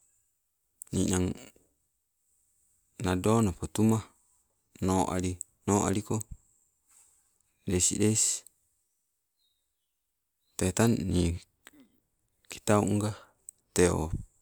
ninang nado napo tuma, no ali no aliko, lesles, tee tang nii kitaunga tee o